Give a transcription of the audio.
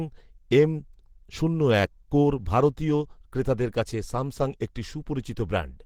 M শূন্য এক core ভারতীয় ক্রেতাদের কাছে স্যামসাং একটি সুপরিচিত ব্র্যান্ড